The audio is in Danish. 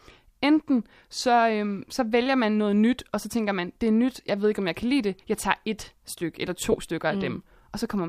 Enten så, øhm, så vælger man noget nyt, og så tænker man, det er nyt, jeg ved ikke, om jeg kan lide det. Jeg tager et stykke eller to stykker mm. af dem. Og så kommer